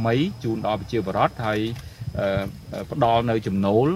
មីជូនដល់ប្រជាពលរដ្ឋហើយផ្ដល់នៅ ចំណូល